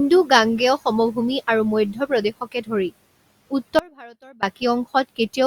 Indo গাঙ্গেয় সমভূমি আৰু মধ্য প্ৰদেশকে ধৰি উত্তৰ বাকী অংশত কেতিয়াও